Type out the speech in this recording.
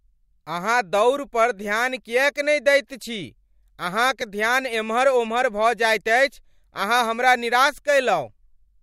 अहाँ दौड़ पर ध्यान किएक नहि दैत छी? अहाँक ध्यान एमहर ओमहर भऽ जाइत अछि। अहाँ हमरा निराश कयलहुँ।